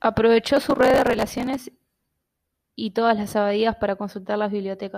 Aprovechó su red de relaciones y todas las abadías para consultar las bibliotecas.